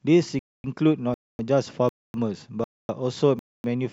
this includes not just farmers but also